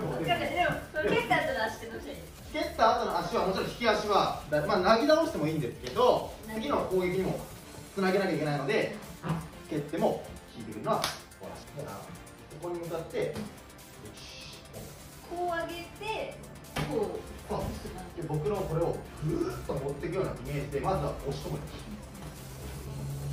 の足蹴った後の足はもちろん引き足は、まあ、なぎ倒してもいいんですけど次の攻撃にもつなげなきゃいけないので蹴っても引いてくるのはここに向かってこう上げてこうで僕のこれをぐーっと持っていくようなイメージでまずは押し込む